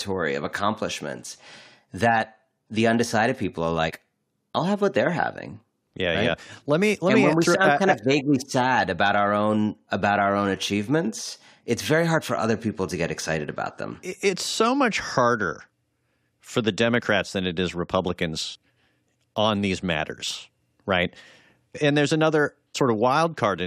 of accomplishments that the undecided people are like, I'll have what they're having. Yeah, right? yeah. Let me let and me. When we sound uh, kind of vaguely sad about our own about our own achievements, it's very hard for other people to get excited about them. It's so much harder for the Democrats than it is Republicans on these matters, right? And there's another sort of wild card